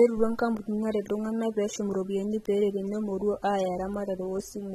Eiterutwa ikapunini naret iltung'ana peeshum iropiyian peeret tenemoruau aaya eramatare oo simui.